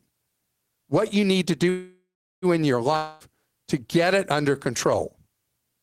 what you need to do in your life to get it under control.